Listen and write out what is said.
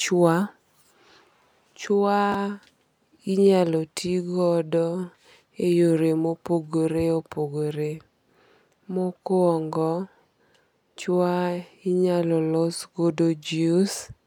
chwa. Chwa inyalo ti godo e yore ma opogore opogore. Mokuongo, chwa inyalo los kode jus